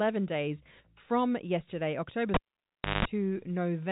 days from yesterday, October to November